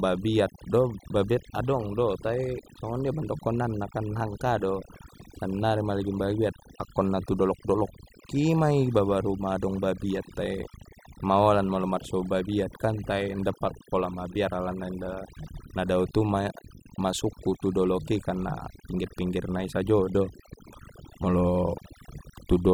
babiat do babiat adong do tai songon jia mandokonna na kan langka do sannari maligin babiat akkon na tu dolok doloki ma i ba baru ma dong babiat tai maolan molo marsuo babiat kan tai inda pola mabiar alana inda na dao tu ma masukku tu doloki kan na pinggir pinggir nai sajo do molo tu